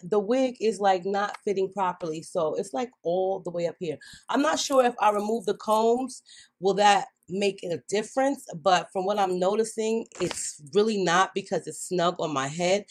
the wig is like not fitting properly so it's like all the way up here i'm not sure if i remove the combs will that make a difference but from what i'm noticing it's really not because it's snug on my head